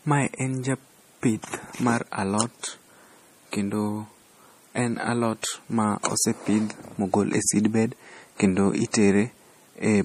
Mae en japith mar alot, kendo en alot ma osepidh mogol e seed bed kendo itere e